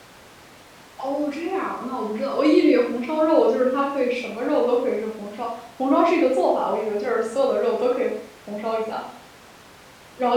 哦，这样啊，那我不知道，我一直以为红烧肉就是它可以什么肉都可以是红烧，红烧是一个做法，我以为就是所有的肉都可以红烧一下，然后